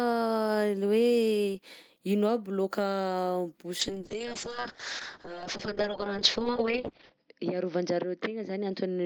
loatra le hoe ino aby laoka mibonsin-tegna fa fahafantarako ananjy foagna hoe hiarovan-jareo tegna zany antony